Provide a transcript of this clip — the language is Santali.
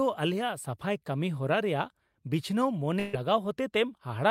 ᱫᱚ ᱟᱞᱮᱭᱟᱜ ᱥᱟᱯᱷᱟᱭ ᱠᱟᱹᱢᱤᱦᱚᱨᱟ ᱨᱮᱭᱟᱜ ᱵᱤᱪᱷᱱᱟᱹᱣ ᱢᱚᱱᱮ ᱞᱟᱜᱟᱣ ᱦᱚᱛᱮᱛᱮᱢ ᱦᱟᱦᱟᱲᱟᱜᱼᱟ